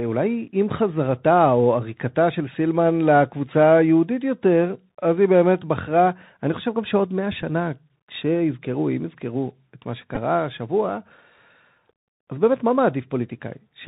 ואולי עם חזרתה או עריקתה של סילמן לקבוצה היהודית יותר, אז היא באמת בחרה, אני חושב גם שעוד מאה שנה, כשיזכרו, אם יזכרו את מה שקרה השבוע, אז באמת מה מעדיף פוליטיקאי?